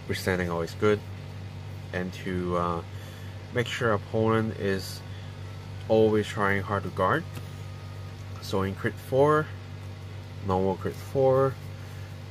we're standing always good. And to uh, make sure opponent is always trying hard to guard. So in crit 4, normal crit 4,